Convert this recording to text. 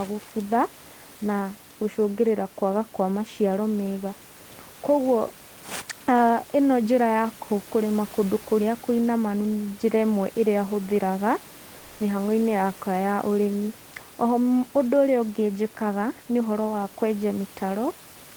gũbutha, na gũcũngĩrĩra kwaga kwa maciaro mega. Kogwo ĩno njĩra ya kũrĩma kũndũ kũrĩa kũinamanu nĩ njĩra ĩmwe ĩrĩa hũthĩraga, mĩhang'o-inĩ yakwa ya ũrĩmi. Oho, ũndũ ũrĩa ũngĩ njĩkaga nĩ ũhoro wa kwenja mĩtaro